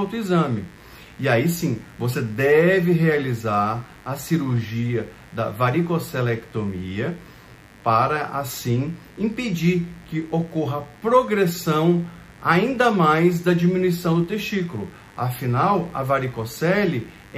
autoexame. E aí sim, você deve realizar a cirurgia da varicocelectomia para assim impedir que ocorra progressão ainda mais da diminuição do testículo. Afinal, a varicocele,